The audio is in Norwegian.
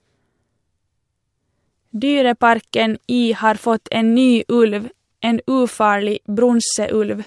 Dyreparken i har fått en ny ulv - en ufarlig bronseulv.